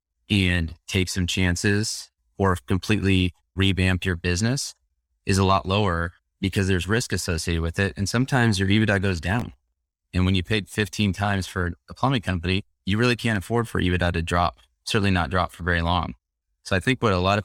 and take some chances or completely revamp your business is a lot lower because there's risk associated with it. And sometimes your EBITDA goes down. And when you paid 15 times for a plumbing company, you really can't afford for EBITDA to drop, certainly not drop for very long. So I think what a lot of